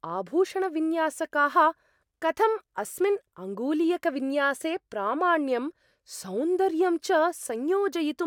आभूषणविन्यासकाः कथं अस्मिन् अङ्गुलीयकविन्यासे प्रामाण्यं, सौन्दर्यं च संयोजयितुं